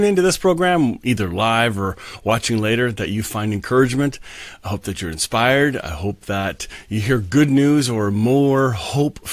into this program, either live or watching later, that you find encouragement. I hope that you're inspired. I hope that you hear good news or more hope